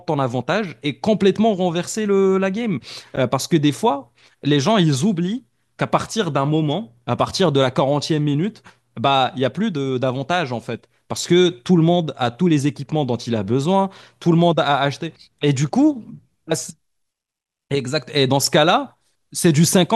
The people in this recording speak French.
ton avantage et complètement renverser le, la game. Euh, parce que des fois, les gens, ils oublient qu'à partir d'un moment, à partir de la quarantième minute, bah il n'y a plus de- d'avantage en fait. Parce que tout le monde a tous les équipements dont il a besoin, tout le monde a acheté. Et du coup, bah, c'est- exact. Et dans ce cas-là, c'est du